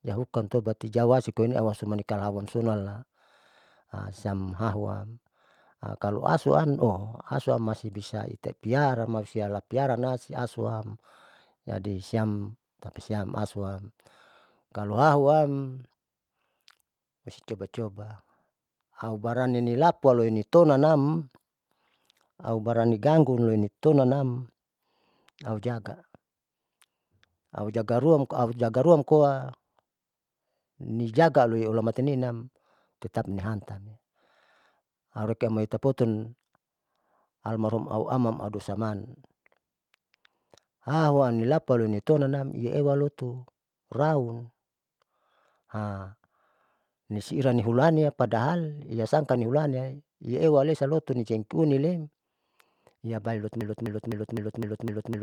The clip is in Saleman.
Jahukang tobati jawasikoine au hasumani kalauamsona siam hahuam akalo asuam asuam masih bisa itaipiara malusia ipiara nasi asuam jadi siam tapasiam asuam kalo hahuam iscoba coba aubarani nilapua noinitinanam au barani gangu loinitonanam aujaga, aujaga ruam aujaga ruam koa nijaga loii ulamatnimnam tetap nihantam aureke amoi tapotun almalrhum au aman adusaman, hahuam nilapuloi nitonan iyewaloto raung nisiran nihulani padahal iyasangka nihulaniale iewa lesa loto nicenki unilen iapali lotuma